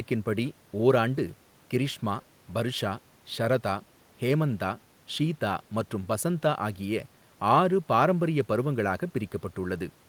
கணக்கின் படி ஓராண்டு கிரிஷ்மா, பர்ஷா, ஷரதா, ஹேமந்தா, ஷீதா மற்றும் பசந்தா ஆகிய ஆறு பாரம்பரிய பருவங்களாக பிரிக்கப்பட்டுள்ளது.